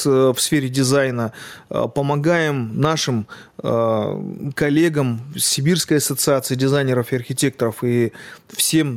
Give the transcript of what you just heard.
э, в сфере дизайна, э, помогаем нашим коллегам Сибирской ассоциации дизайнеров и архитекторов и всем